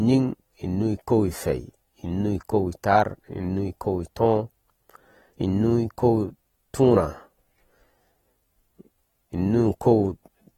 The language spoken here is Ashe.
inu- ukou-hwei, inu-ukouitaar inu-ikuo-itɔɔ, inu-ukou-uturáá, inu-ukou-utsshwei,